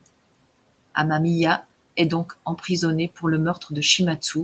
Amamiya est donc emprisonné pour le meurtre de Shimazu,